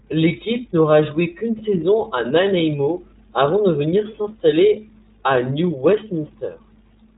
L'équipe n'aura joué qu'une saison à Nanaimo avant de venir s'installer à New Westminster.